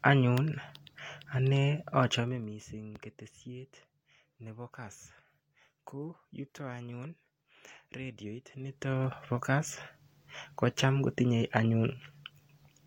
anyun ane achome mising' ketesiet nebo kass ko yuto anyun rediot nito bo kass ko cham kotinyei anyun